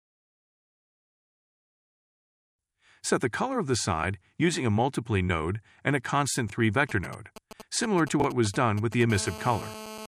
Set the color of the side using a multiply node and a constant 3-vector node, similar to what was done with the emissive color.